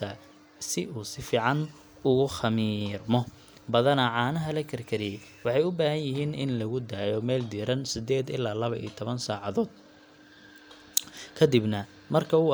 si uu si fiican ugu khamiirmo. Badanaa, caanaha la karkariyay waxay u baahan yihiin in lagu daayo meel diiran sedded ilaa lawa iyo tawan saacadood. Kadibna, marka uu